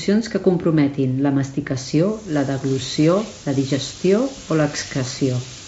que comprometin la masticació, la deglució, la digestió o l'excreció.